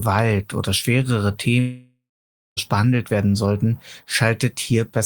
Gewalt oder schwerere Themen behandelt werden sollten, schaltet hier